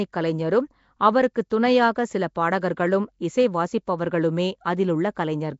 கலைஞரும் அவருக்குத் துணையாக சில பாடகர்களும் இசைவாசிப்பவர்களுமே அதிலுள்ள கலைஞர்கள்.